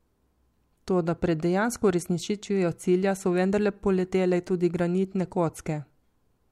Toda pred dejansko uresničitvijo cilja so vendarle poletele tudi granitne kocke.